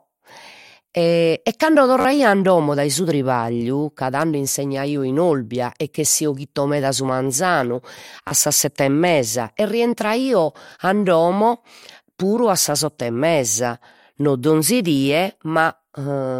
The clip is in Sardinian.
e e cando torraio a domo dai su tribagliu, ca tando insegnaio in Olbia e ch''essio chito meda su manzanu a sas sette e mesa e rientraio a domo puru a sas otto e mesa, non donzi die ma